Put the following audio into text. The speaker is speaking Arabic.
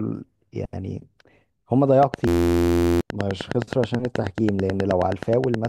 كانوا يعني هم ضيعوا كتير مش خسروا عشان التحكيم لان لو على الفاول